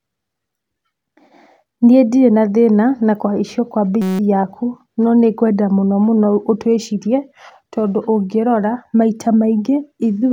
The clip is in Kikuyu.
Niĩ ndire na thĩna na kũhaicio kwa bei yaku no nĩngwenda mũno mũno ũtũĩcirie tondũ ũngĩrora maita maingĩ ithũi